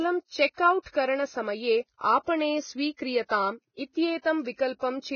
check out करणसमये आपणे स्वीक्रियताम् इत्येतं विकल्पं